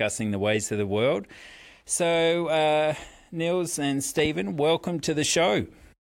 discussing the ways of the world. So, uh, Nils and Stephen, welcome to the show.